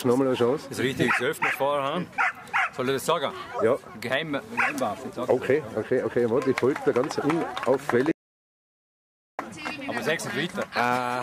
du nochmal eine Chance? Das ist richtig, das öffnet vorher. Soll ich das sagen? Ja. Geheimwaffe. Okay, okay, okay, warte, ich folge da ganz unauffällig. 6 Liter. Aha,